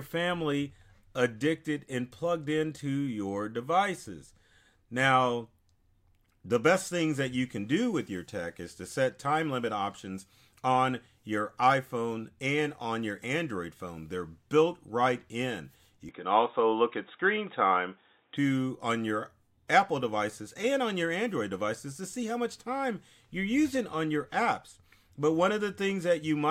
family addicted and plugged into your devices. Now, the best things that you can do with your tech is to set time limit options on your iPhone and on your Android phone. They're built right in. You can also look at screen time to on your Apple devices and on your Android devices to see how much time you're using on your apps. But one of the things that you might